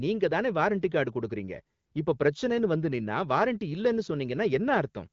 நீங்க தானே warranty card குடுக்குறீங்க! இப்ப பிரச்சனைன்னு வந்து நின்னா வாரன்டி இல்லன்னு சொன்னீங்கன்னா என்ன அர்த்தம்!